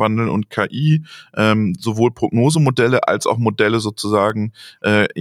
und KI, ähm, sowohl Prognosemodelle als auch Modelle sozusagen äh,